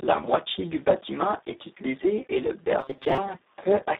la moitié du bâtiment est utilisée et le Berghain peut